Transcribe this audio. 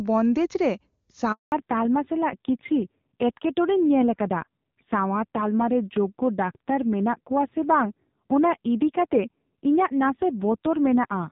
ᱵᱚᱱᱫᱮᱡ ᱨᱮ ᱥᱟᱶᱟᱨ ᱛᱟᱞᱢᱟ ᱥᱟᱞᱟᱜ ᱠᱤᱪᱷᱤ ᱮᱴᱠᱮᱴᱚᱲᱮᱧ ᱧᱮᱞ ᱟᱠᱟᱫᱟ ᱾ ᱥᱟᱶᱟᱨ ᱛᱟᱞᱢᱟ ᱨᱮ ᱡᱳᱜᱽᱜᱚ ᱰᱟᱠᱛᱟᱨ ᱢᱮᱱᱟᱜ ᱠᱚᱣᱟ ᱥᱮ ᱵᱟᱝ ᱚᱱᱟ ᱤᱫᱤ ᱠᱟᱛᱮ ᱤᱧᱟᱹᱜ ᱱᱟᱥᱮ ᱵᱚᱛᱚᱨ ᱢᱮᱱᱟᱜᱼᱟ ᱾